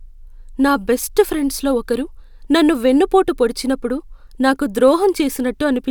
నా best friends లో ఒకరు నన్ను వెన్నుపోటు పొడిచినప్పుడు నాకు ద్రోహం చేసినట్టు